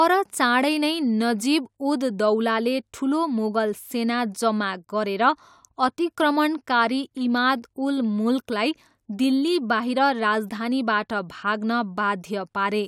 तर चाँडै नै, नजिब उद दौलाले ठुलो मुगल सेना जम्मा गरेर अतिक्रमणकारी इमाद उल मुल्कलाई दिल्लीबाहिर राजधानीबाट भाग्न बाध्य पारे।